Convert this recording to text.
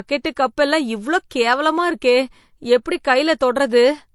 Bucket, cup எல்லாம் இவ்ளோ கேவலமா இருக்கே, எப்படி கைல தொடறது?